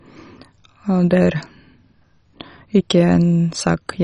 Og det er ikke en sak